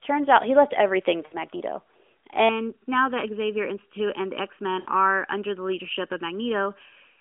Turns out he left everything to Magneto. And now that Xavier Institute and the X Men are under the leadership of Magneto,